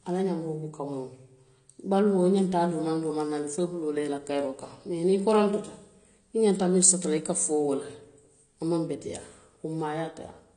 a la ñanboo buka moo, baaluo i ñanta a doomaŋ doomaŋ na le fo a buloo laa i la kayiroo kaŋ. Mee niŋ i koronta, i ñaŋ miŋ soto la i foo wo la, wo maŋ beteyaa, a kunmaayaata le.